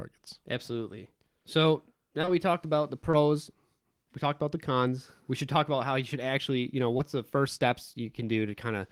targets. Absolutely. So now we talked about the pros. We talked about the cons. We should talk about how you should actually, you know, what's the first steps you can do to kind of